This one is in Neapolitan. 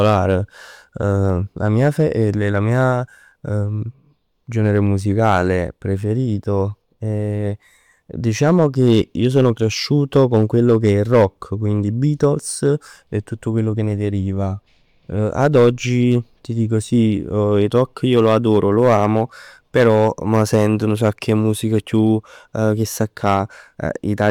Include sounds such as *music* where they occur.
*hesitation* la mia fe, *hesitation* la mia *hesitation* genere musicale preferito è. *hesitation* Diciamo che io sono cresciuto con quello che è il rock, quindi i Beatles e tutto quello che ne deriva. *hesitation* Ad oggi ti dico sì il rock io lo adoro, lo amo, però m' sent nu sacc 'e musica chiù *hesitation* chestaccà